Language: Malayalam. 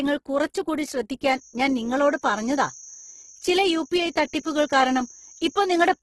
കുറച്ചുകൂടി ശ്രദ്ധിക്കാൻ ഞാൻ നിങ്ങളോട് പറഞ്ഞതാ .ചില യു. പി. ഐ. തട്ടിപ്പുകൾ കാരണം ഇപ്പോ നിങ്ങടെ